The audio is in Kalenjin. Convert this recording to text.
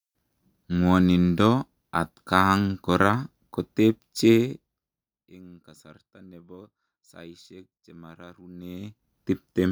Ngwonindoo atkaang koraa kotepchee eng kasartaa nepoo saisiek chemaregunee tiptem